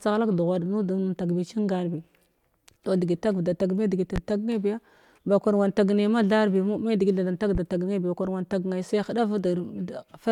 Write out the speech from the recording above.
tsaghalak deghuad nudin mtakbi cin gan bi toh degit tagivda tag me degot intag nai biya bakwan wan tag nai mathat bimo me degit tha inda tagdatag nai bi bakwan tagnai sai heɗavada